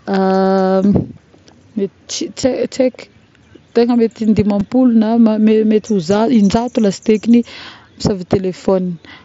ee˂hesitation˃ mety tsy, tsy haiky tegna mety in-dimampolo na mety ho zato, in-jato lastekiny mizava telephone